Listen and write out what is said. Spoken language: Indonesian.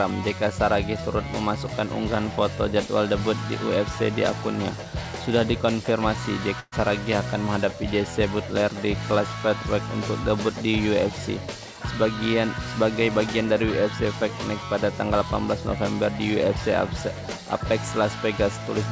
JK Saragih turut memasukkan unggahan foto jadwal debut di UFC di akunnya. Sudah dikonfirmasi JK Saragih akan menghadapi JC Butler di kelas featherweight untuk debut di UFC sebagian sebagai bagian dari UFC Fight Night pada tanggal 18 November di UFC Apex Las Vegas tulis